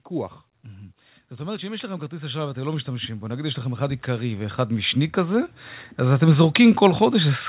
למיקוח. זאת אומרת שאם יש לכם כרטיס אשראי ואתם לא משתמשים בו, נגיד יש לכם אחד עיקרי ואחד משני כזה, אז אתם זורקים כל חודש 20